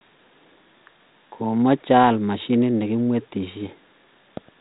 kamoche aal mashinit nekemwetishen.